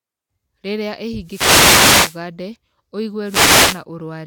Rĩrĩa ĩhingĩkĩte no ũgande, ũigue ruo kana ũrware.